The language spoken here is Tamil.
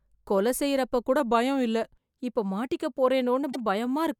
கொலை செய்ற அப்போ கூட பயம் இல்லை, இப்ப மாட்டிக்க போறனோன்னு பயமா இருக்கு